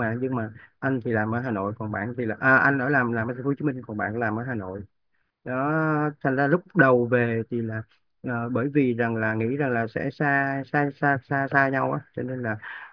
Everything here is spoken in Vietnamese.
mà nhưng mà anh thì làm ở Hà Nội còn bạn thì là à, anh ở làm làm ở thành phố Hồ Chí Minh còn bạn làm ở Hà Nội đó thành ra lúc đầu về thì là ờ, bởi vì rằng là nghĩ rằng là sẽ xa xa xa xa xa nhau á cho nên là